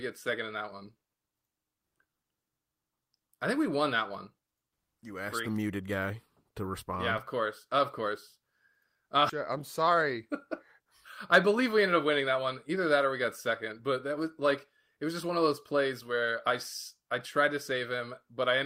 get second in that one? I think we won that one. You asked Freak. the muted guy to respond. Yeah, of course. Of course. Uh- shit. I'm sorry. I believe we ended up winning that one. Either that or we got second. But that was like it was just one of those plays where I I tried to save him, but I